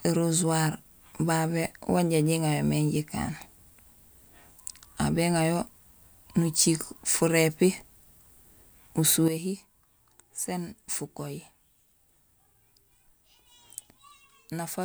érajuwar babé wanja jiŋayo mé jikaan, aw béŋayo nuciik furépi, usuwéhi sén fukowi. Nafa